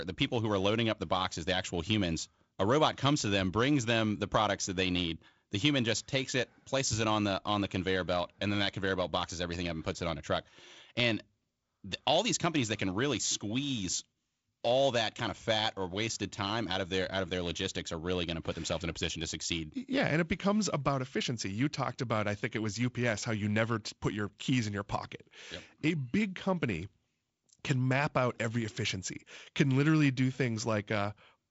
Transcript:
the people who are loading up the boxes, the actual humans. A robot comes to them, brings them the products that they need, the human just takes it, places it on the on the conveyor belt, and then that conveyor belt boxes everything up and puts it on a truck. And th- all these companies that can really squeeze all that kind of fat or wasted time out of their out of their logistics are really going to put themselves in a position to succeed. Yeah, and it becomes about efficiency. You talked about I think it was UPS how you never put your keys in your pocket. Yep. A big company can map out every efficiency. Can literally do things like uh,